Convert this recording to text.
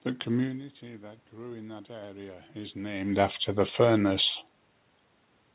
The community that grew in that area is named after the furnace.